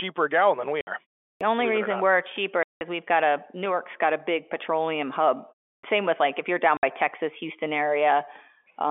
cheaper a gallon than we are. The only reason we're cheaper because we've got a Newark's got a big petroleum hub. same with like if you're down by Texas, Houston area,